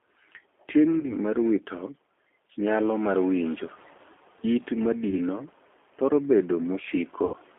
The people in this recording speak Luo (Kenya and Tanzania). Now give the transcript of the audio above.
Tieng' mar wito nyalo mar winjo (in madino) thoro bedo mosiko.